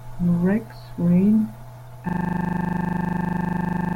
Rex Reed had